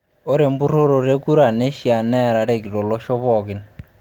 Ore empuroroto e kura neishaa neerareki tolosho pookin.